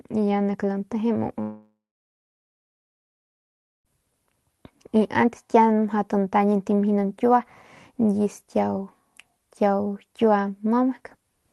ya nik lanteje muu pus antes mjau tantañan tamjinan kiua ñkis kiua kiua mamak